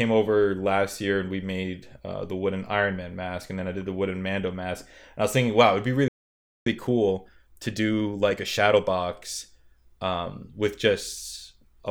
over last year and we made uh, the wooden Iron Man mask, and then I did the wooden Mando mask. And I was thinking, wow, it'd be really cool to do like a shadow box um, with just a